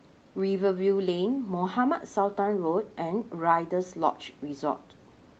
Rivervale Lane Mohamed Sultan Road and Rider's Lodge Resort